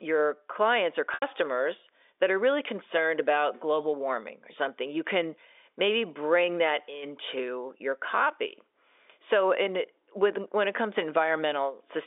your clients or customers that are really concerned about global warming or something, you can maybe bring that into your copy. So in with when it comes to environmental